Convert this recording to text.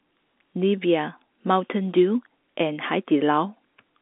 Nivea Mountain Dew and Hai Di Lao